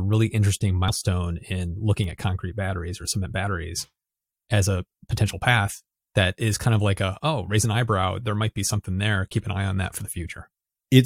really interesting milestone in looking at concrete batteries or cement batteries as a potential path that is kind of like a oh raise an eyebrow there might be something there keep an eye on that for the future it